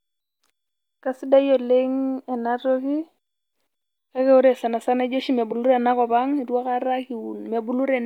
Keiisidai oleng enatoki ore sanasana jio mebulu oshi tenakop ang jio mebulu tene